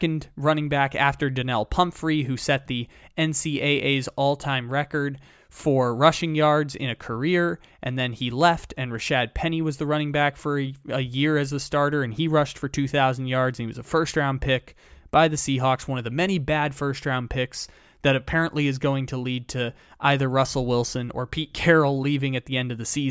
running back after Donnel Pumphrey, who set the NCAA's all time record for rushing yards in a career. And then he left, and Rashad Penny was the running back for a, a year as the starter, and he rushed for 2,000 yards, and he was a first round pick by the Seahawks, one of the many bad first round picks that apparently is going to lead to either Russell Wilson or Pete Carroll leaving at the end of the season,